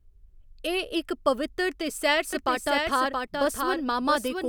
एह्‌‌ इक पवित्तर ते सैर सपाटा थाह्‌‌‌र 'बसवन मामा' दे